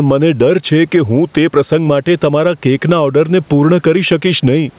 મને ડર છે કે હું તે પ્રસંગ માટે તમારા કેકના ઓર્ડરને પૂર્ણ કરી શકીશ નહીં.